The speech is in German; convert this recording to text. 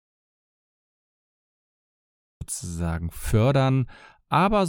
sozusagen fördern, aber